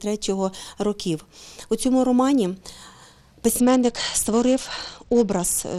років у цьому романі письменник створив образ